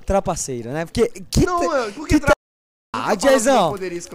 trapaceiro, né? Porque. Que não, é, por que, que Ah, Jaizão,